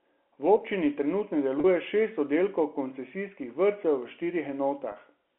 V občini trenutno deluje šest oddelkov koncesijskih vrtcev v štirih enotah.